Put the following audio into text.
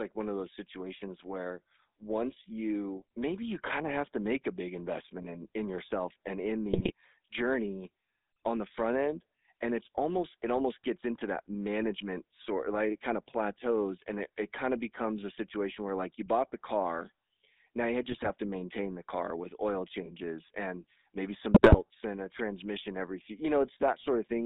like one of those situations where once you maybe you kind of have to make a big investment in in yourself and in the journey on the front end and it's almost it almost gets into that management sort like it kind of plateaus and it, it kind of becomes a situation where like you bought the car now you just have to maintain the car with oil changes and maybe some belts and a transmission every few you know it's that sort of thing